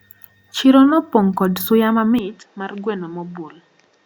Chiro nopong` kod suya mamit mar gweno mobul.